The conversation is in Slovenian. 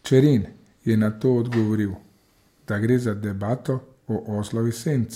Čerin je na to odgovoril, da gre za debato o oslovi senci.